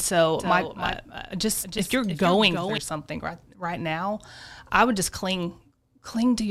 so my uh, just if you're going through something right right now, I would just cling cling to